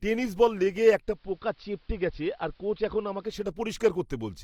Tennis ball লেগে একটা পোকা চেপ্টে গেছে আর কোচ এখন আমাকে সেটা পরিষ্কার করতে বলছেন।